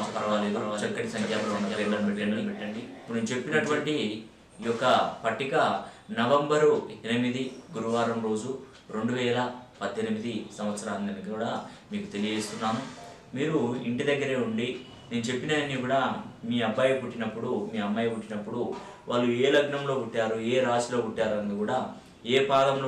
సంపాదించకుండా పర్వాలేదు చక్కటి సంఖ్యలో ఉన్న పేర్లను పెట్టండి ఇప్పుడు నేను చెప్పినటువంటి యొక్క పట్టిక నవంబరు ఎనిమిది గురువారం రోజు రెండు వేల పద్దెనిమిది సంవత్సరాన్ని కూడా మీకు తెలియజేస్తున్నాను మీరు ఇంటి దగ్గరే ఉండి నేను చెప్పినవన్నీ కూడా మీ అబ్బాయి పుట్టినప్పుడు మీ అమ్మాయి పుట్టినప్పుడు వాళ్ళు ఏ లగ్నంలో పుట్టారు ఏ రాశిలో పుట్టారని కూడా ఏ పాదంలో